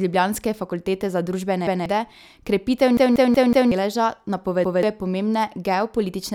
ljubljanske fakultete za družbene vede, krepitev njihovega deleža napoveduje pomembne geopolitične